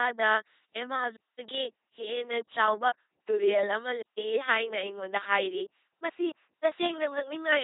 ꯃꯈꯥꯗ ꯑꯦꯃꯥꯖꯣꯟꯗꯒꯤ ꯍꯦꯟꯅ ꯆꯥꯎꯕ ꯇꯨꯔꯦꯜ ꯑꯃ ꯂꯩ ꯍꯥꯏꯅ ꯑꯩꯉꯣꯟꯗ ꯍꯥꯏꯔꯤ ꯫ ꯃꯁꯤ ꯇꯁꯦꯡꯅ ꯉꯛꯅꯤꯡꯉꯥꯏ